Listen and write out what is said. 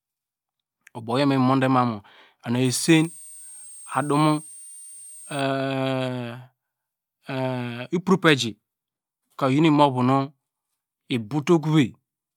ubow yor miminonde manu una esen adumo ipropoeji ka oyi nu imove nu ibow te okuve